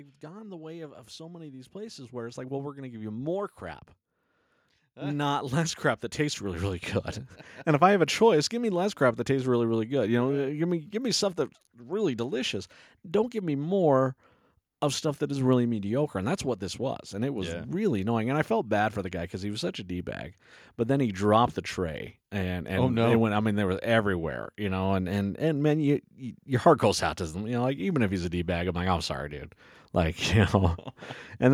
they've gone the way of, of so many of these places where it's like well we're going to give you more crap not less crap that tastes really really good. and if I have a choice, give me less crap that tastes really really good. You know, give me give me stuff that's really delicious. Don't give me more of stuff that is really mediocre. And that's what this was. And it was yeah. really annoying. And I felt bad for the guy because he was such a D bag. But then he dropped the tray and, and oh, no. it went, I mean, they were everywhere, you know, and, and, and man, you, you your heart goes out to them, you know, like even if he's a D bag, I'm like, I'm sorry, dude. Like, you know, and